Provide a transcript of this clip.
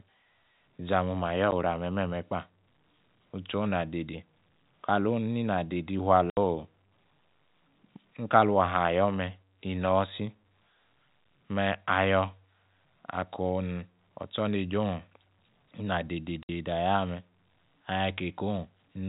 izame omayia meme kpa utsiown ina dede' Kalwon inina dede' ifwalor inkaliwa yourme inoisi me' ayor akor ostronajieown inna dedede' ayame'